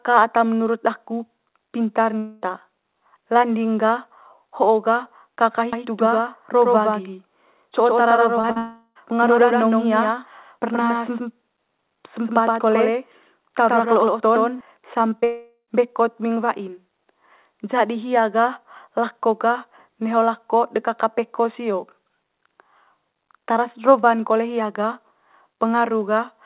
kaka ata menurut daku pintar'n keta. Landing gah ho'o gah kaka hitu gah rowa gi. Co tara rowa'n pengaru danong hia perna sem- sempat kole tabrak le oto'n sampe mbekot muing wai'n. Jadi hia gah lako gah neho lako de kaka peko sio. Tara's rowa'n kole hia gah pengaru gah